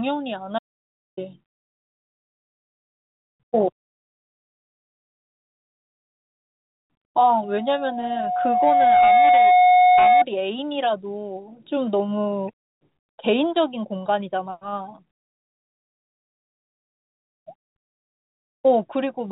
당연히 안 알려주지. 어, 아, 왜냐면은 그거는 아무리, 아무리 애인이라도 좀 너무 개인적인 공간이잖아. 어, 그리고